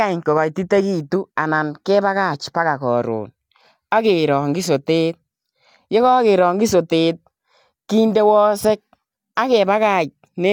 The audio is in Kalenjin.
kokaitit, kebakach baga koron akerangyi sotet akinde wasek akebakach